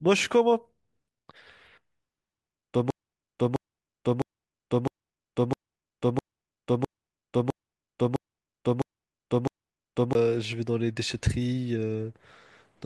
Moi, je suis quoi, moi? Bah, moi, euh, je vais dans les déchetteries. euh, dans